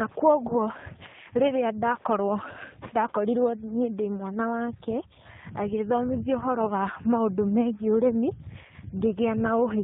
na koguo rĩrĩa ndakorwo ndakorirwo niĩ ndĩ mwana wake, agĩthomithia ũhoro wa maũndũ megiĩ ũrĩmi ngĩgĩa na